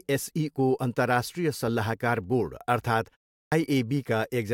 आइइएसईको अन्तर्राष्ट्रिय सल्लाहकार बोर्ड अर्थात् आइएबीका एकजना